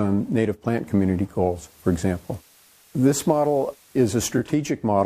on native plant community goals, for example. This model is a strategic model,